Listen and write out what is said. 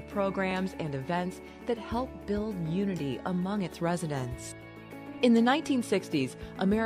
programs and events that help build unity among its residents. In the 1960s,